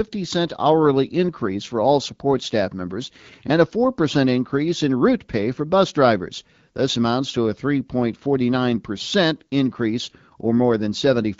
50 cent hourly increase for all support staff members and a 4% increase in route pay for bus drivers. This amounts to a 3.49% increase or more than